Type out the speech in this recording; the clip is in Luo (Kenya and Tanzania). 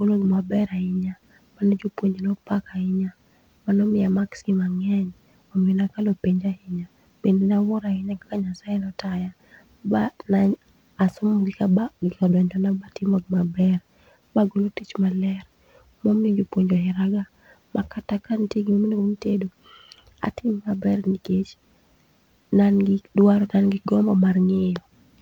gimaber ahinya majopuonje nopako ahinya manomiya maksi mangeny omi nakalo penj ahinya bende nawuoro ahinya kaka nyasaye notaya matimo tich maber magolo gimaber momiyo jopuonje oheraga nikech kata kanitie gimoro mitedo atimo maber nikech nean gi dwaro gi gombo mar ngeyo